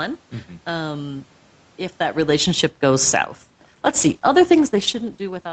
mm-hmm. um, if that relationship goes south. Let's see, other things they shouldn't do without